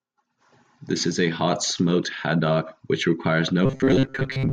This is a hot-smoked haddock which requires no further cooking